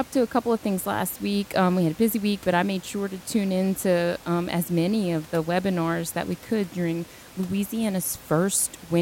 up to a couple of things last week. Um, we had a busy week, but I made sure to tune in to um, as many of the webinars that we could during Louisiana's first wind